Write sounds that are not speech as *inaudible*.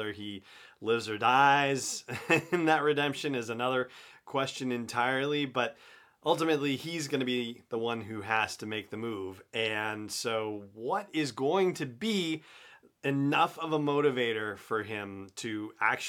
he lives or dies and *laughs* that redemption is another question entirely but ultimately he's going to be the one who has to make the move and so what is going to be enough of a motivator for him to actually